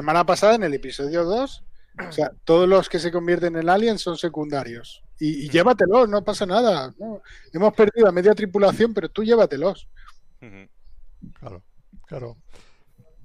semana pasada, en el episodio 2, o sea, todos los que se convierten en aliens son secundarios. Y, llévatelos, no pasa nada. Hemos perdido a media tripulación, pero tú llévatelos. Claro, claro.